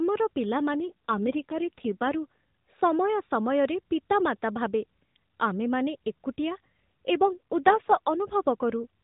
ଆମର ପିଲାମାନେ ଆମେରିକାରେ ଥିବାରୁ, ସମୟ ସମୟରେ ପିତାମାତା ଭାବେ ଆମେମାନେ ଏକୁଟିଆ ଏବଂ ଉଦାସ ଅନୁଭବ କରୁ।